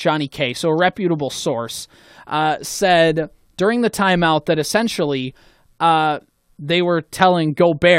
johnny k so a reputable source uh, said during the timeout that essentially uh, they were telling Gobert